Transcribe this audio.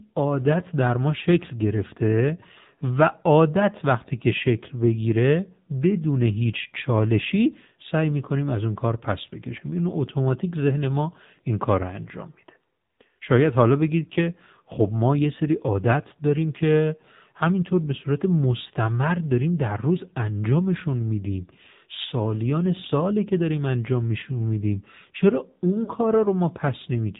عادت در ما شکل گرفته و عادت وقتی که شکل بگیره بدون هیچ چالشی سعی میکنیم از اون کار پس بکشیم این یعنی اتوماتیک ذهن ما این کار رو انجام میده شاید حالا بگید که خب ما یه سری عادت داریم که همینطور به صورت مستمر داریم در روز انجامشون میدیم سالیان سالی که داریم انجام میشون میدیم چرا اون کارا رو ما پس